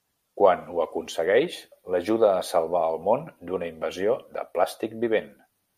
Quan ho aconsegueix, l'ajuda a salvar el món d'una invasió de plàstic vivent.